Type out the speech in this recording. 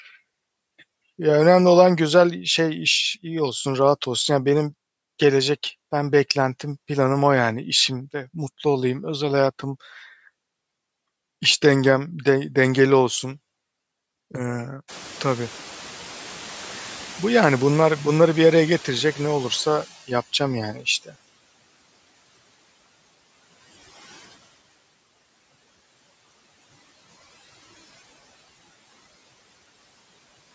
Ya önemli olan güzel şey iş iyi olsun, rahat olsun. Yani benim gelecekten beklentim, planım o yani. İşimde mutlu olayım, özel hayatım, iş dengem de- dengeli olsun. Ee, tabii. Bu yani bunlar bunları bir araya getirecek ne olursa yapacağım yani işte.